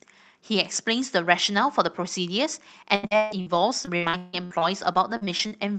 he explains the rationale for the procedures and that involves reminding employees about the mission and